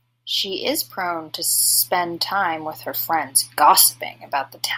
She is prone to spend time with her friends gossiping about the